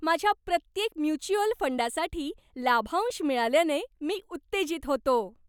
माझ्या प्रत्येक म्युच्युअल फंडासाठी लाभांश मिळाल्याने मी उत्तेजित होतो.